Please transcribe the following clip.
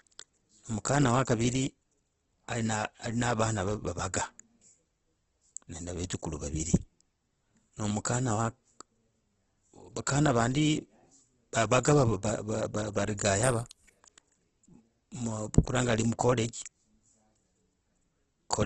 mkana wa kaviri ali na varia vavaga nende vetsukulu vaviri na mkana wa vakana vandi vatigali yava wo kutanga ali mucollege